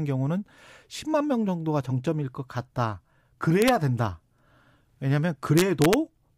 경우는 10만 명 정도가 정점일 것 같다. 그래야 된다. 왜냐하면 그래도